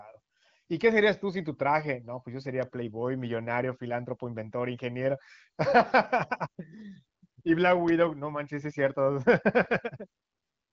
¿Y qué serías tú sin tu traje? No, pues yo sería playboy, millonario, filántropo, inventor, ingeniero. Y Black Widow, no manches, sí es cierto.